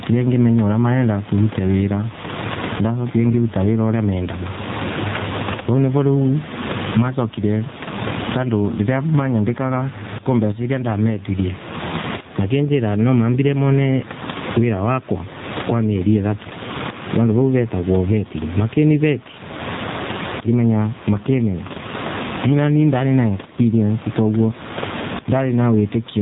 ngima oria marenda torute wira ngicoka ngiruta wira uia mendaga vau nivo riu masokire tando ririmanyandikaga contrasti iria ndametirie makinjira nwa manjirie nione wira wakwa mieri itato vando vau retago vetting, makinivet ngimenya makimenya nani riu ndari na experience koguo riu na ndari witikio